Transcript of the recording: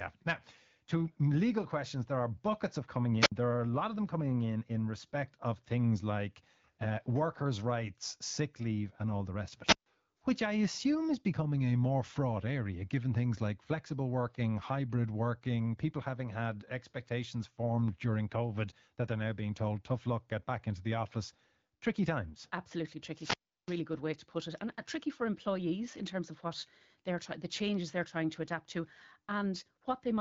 Cavan. Now, to legal questions, there are buckets of coming in. There are a lot of them coming in in respect of things like uh, workers' rights, sick leave, and all the rest of it which I assume is becoming a more fraught area given things like flexible working, hybrid working, people having had expectations formed during COVID that they're now being told, tough luck, get back into the office. Tricky times. Absolutely tricky good way to put it. And uh, tricky for employees in terms of what they're trying, the changes they're trying to adapt to and what they